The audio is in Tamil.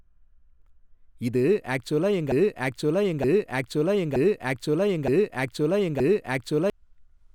இது ஆக்ச்சுவலா எங்க